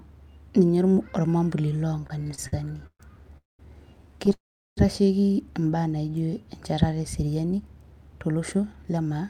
ninye olmambuli loo inkanisani kitasheki ibaa naijio echatare eseriani tolosho lemaa,